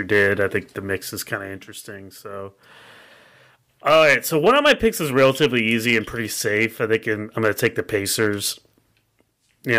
did. I think the mix is kind of interesting. So, all right. So one of my picks is relatively easy and pretty safe. I think in, I'm going to take the Pacers you